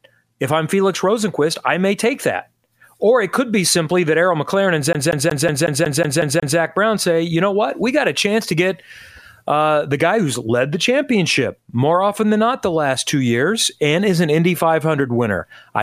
if I'm Felix Rosenqvist, I may take that. Or it could be simply that Arrow McLaren and Zak Brown say, you know what, we got a chance to get uh, the guy who's led the championship more often than not the last two years and is an Indy 500 winner. I